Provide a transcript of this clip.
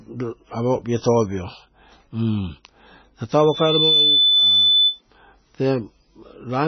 piotopogipio, ah, tee